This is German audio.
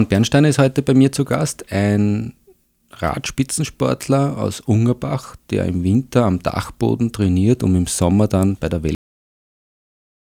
Bernstein ist heute bei mir zu Gast, ein Radspitzensportler aus Ungerbach, der im Winter am Dachboden trainiert, um im Sommer dann bei der